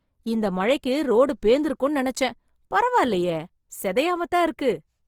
இந்த மழைக்கு ரோடு பேந்திருக்கும்னு நெனைச்சேன். பரவாயில்லையே.. சிதையாமத் தான் இருக்கு.